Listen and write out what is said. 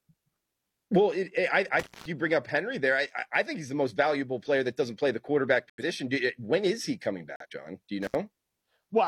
Well, it, it, I, I, you bring up Henry there. I, I, think he's the most valuable player that doesn't play the quarterback position. Do, when is he coming back, John? Do you know? Well,